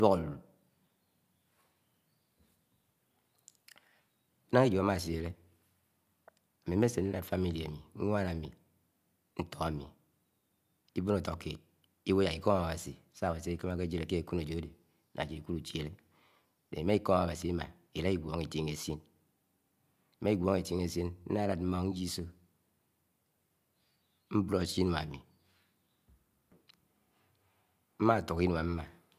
ndúk álulú, náhá ejo ámáchélé, ámi mmese nlak úfo̱k ámi, nwan ámi mmese nlak úfo̱k ámi, nwán ámi, ṉtór ámi. Ikío̱ṉo áto kiéd iwuo yák ikom Áwási sá Áwási íkámákéjịlé ájịd ikúd úchélé ámi, ímá ikọɱ Awási iɱá, llá ígwóhọ ítinhéésién imá, igwọhọ ítinhé esien, nná, kád mɱon ṉjie isó ṉtúk inuá ámi